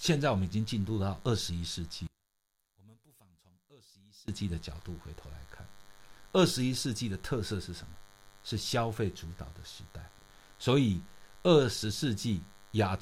现在我们已经进入到二十一世纪了。我们不妨从二十一世纪的角度回头来看，二十一世纪的特色是什么？是消费主导的时代。所以，二十世纪亚